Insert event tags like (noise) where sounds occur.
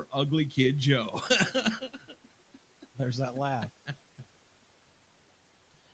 Ugly Kid Joe. (laughs) There's that laugh.